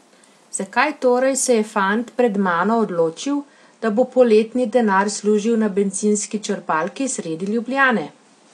Zakaj torej se je fant pred mano odločil, da bo poletni denar služil na bencinski črpalki sredi Ljubljane?